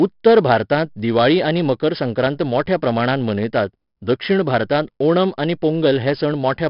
उत्तर भारतांत दिवाळी आनी मकर संक्रांत मोठ्या प्रमाणांत मनयतात, दक्षिण भारतांत ओणम आनी पोंगल हे सण मोठ्या